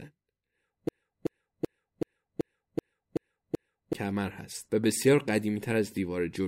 اون کمر هست و بسیار تر از دیوار